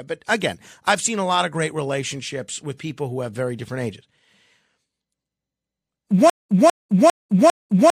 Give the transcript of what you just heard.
but again, I've seen a lot of great relationships with people who have very different ages one